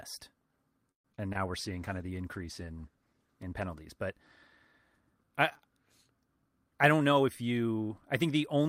missed, and now we're seeing kind of the increase in in penalties. But I, I don't know if you. I think the